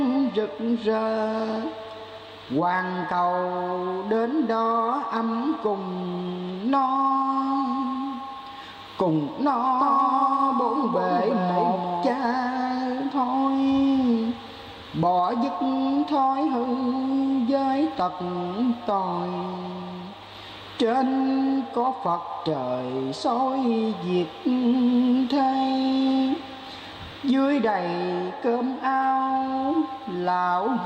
rực rỡ hoàng cầu đến đó ấm cùng nó cùng nó bốn bể một cha thôi bỏ dứt thói hư giới tật tội trên có phật trời soi diệt thay dưới đầy cơm ao lão